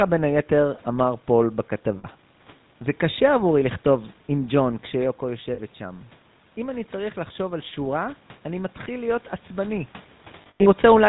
בין היתר אמר פול בכתבה. זה קשה עבורי לכתוב עם ג'ון כשיוקו יושבת שם. אם אני צריך לחשוב על שורה, אני מתחיל להיות עצבני. אני רוצה אולי